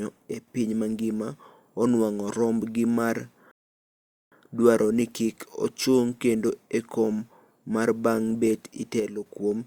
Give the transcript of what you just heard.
e piny mangima onuang'o romb gi mar dwaro ni kik ochung' kendo e kom ker bang' bet itelo kuom